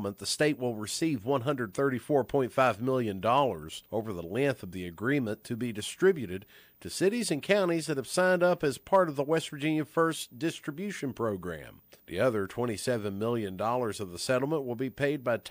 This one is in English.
the state will receive $134.5 million over the length of the agreement to be distributed to cities and counties that have signed up as part of the West Virginia First Distribution Program. The other $27 million of the settlement will be paid by